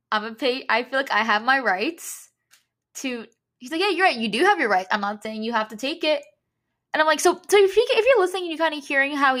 I'm a pay. I feel like I have my rights to. He's like, yeah, you're right. You do have your rights. I'm not saying you have to take it. And I'm like, so, so if, you, if you're listening and you're kind of hearing how